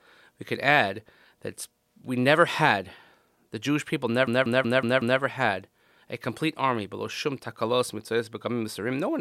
could add that we never had, the Jewish people never had a complete army. No one